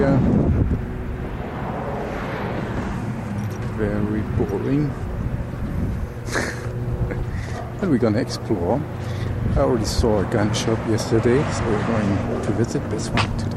Uh, very boring. but we're gonna explore. I already saw a gun shop yesterday, so we're going to visit this one